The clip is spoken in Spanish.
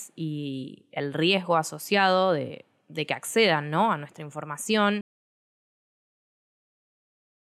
y el riesgo asociado de, que accedan a nuestra información,